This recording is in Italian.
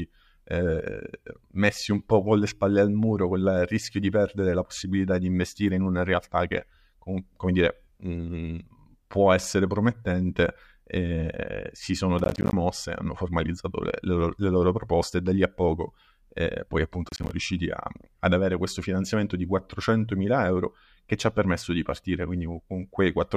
eh, messi un po' con le spalle al muro, con il rischio di perdere la possibilità di investire in una realtà che, com- come dire, mh, mm, può essere promettente, eh, si sono dati una mossa e hanno formalizzato le, le, loro, le loro, proposte da lì a poco eh, poi appunto siamo riusciti a, ad avere questo finanziamento di 400.000 euro che ci ha permesso di partire. Quindi con quei